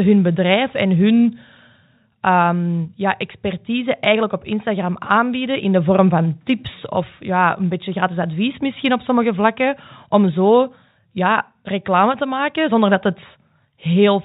hun bedrijf en hun Ehm, ja, expertise eigenlijk op Instagram aanbieden in de vorm van tips of ja, een beetje gratis advies misschien op sommige vlakken, om zo ja, reclame te maken zonder dat het heel